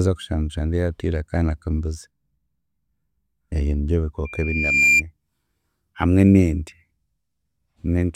kushanga nshange yaatwire akaana k'embuzi, nibyo bikooko ebindamanya, hamwe n'ente, n'ente